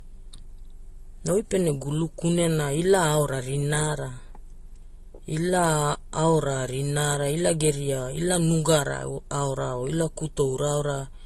Na oi pene gulu kunena, ila aora rinaara, ila aora rinaara ila geria ila nugara aora oo ila kutoura aona